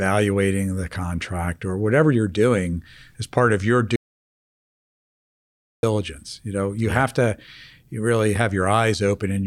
evaluating the contract or whatever you're doing as part of your due diligence. You know, you yeah. have to, you really have your eyes open and